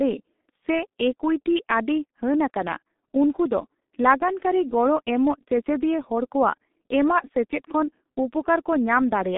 ᱥᱮ ᱮᱠᱩᱭᱴᱤ ᱟᱹᱰᱤ ᱦᱟᱹᱱ ᱟᱠᱟᱱᱟ, ᱩᱱᱠᱩ ᱫᱚ ᱞᱟᱜᱟᱱᱠᱟᱹᱨᱤ ᱜᱚᱲᱚ ᱮᱢᱚᱜ ᱪᱮᱪᱮᱫᱤᱭᱟᱹ ᱦᱚᱲᱠᱚᱣᱟᱜ ᱮᱢᱟᱜ ᱥᱮᱪᱮᱫ ᱠᱷᱚᱱ ᱩᱯᱠᱟᱹᱨ ᱠᱚ ᱧᱟᱢ ᱫᱟᱲᱮᱭᱟᱜᱼᱟ